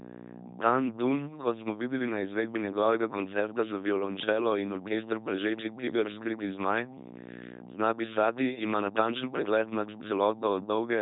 Tan Dun, kot smo videli na izvedbi njegovega Koncerta za violončelo in orkester Prežeči tiger, skriti zmaj, zna pisati, ima natančen pregled nad celoto dolge,